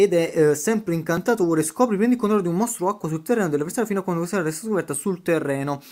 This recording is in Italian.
ed è eh, sempre incantatore. Scopri, prendi il controllo di un mostro acqua sul terreno dell'avversario fino a quando questa resta scoperta sul terreno.